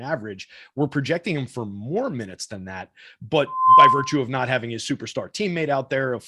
average. We're projecting him for more minutes than that. But by virtue of not having his superstar teammate out there, a